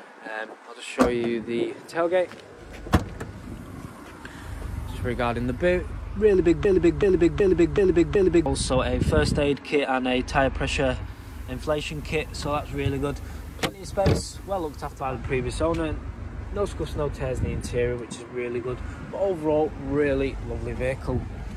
Um, I'll just show you the tailgate. Just regarding the boot, really big also a first aid kit and a tyre pressure inflation kit, so that's really good. Plenty of space, well looked after by the previous owner. No scuffs, no tears in the interior, which is really good. But overall, really lovely vehicle.